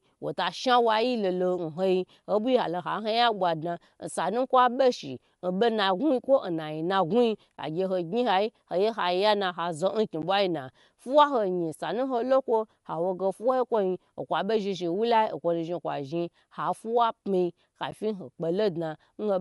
wolasha wa yilolo n hoyin ho bu halo haho yan bwadna sanu kwa be shi n'nbo nagu kwo n nayi na gun ha gyn hayi hoye haya na hoye ha zo na nkni bwayina fuwa hoyi sanu holo kwo awoge okwa bo zhn zhn wu lai okwo nu zhn kwa zhn ha fuwa pmi kafi ho kpe lo dna nhoba